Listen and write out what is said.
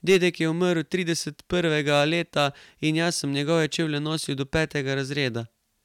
Dedek je umrl trideset prvega leta in jaz sem njegove čevlje nosil do petega razreda.